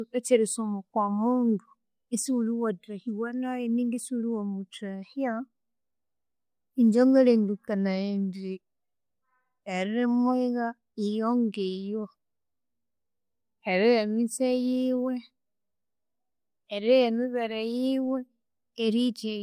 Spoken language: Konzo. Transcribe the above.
ekyerisoha okomundu isiwuliwathahibya nayu ninga isiwuliwamuthahya, ingye ngalengekanaya indi erimwigha iyongiyo. Erigha emitse yiwe, erigha emibere yiwe, eriyitheghererya